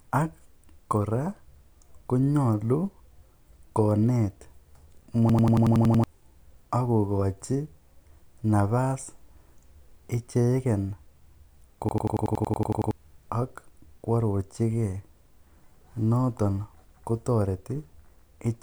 ak Kora konyolu konet akokochi napas icheken ak koarorchikei noton kotoreti